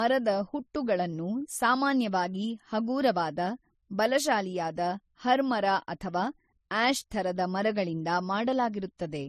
ಮರದ ಹುಟ್ಟುಗಳನ್ನು ಸಾಮಾನ್ಯವಾಗಿ ಹಗೂರವಾದ, ಬಲಶಾಲಿಯಾದ ಹರ್ಮರ ಅಥವಾ ಆ್ಯಶ್‌ ಥರದ ಮರಗಳಿಂದ ಮಾಡಲಾಗಿರುತ್ತದೆ.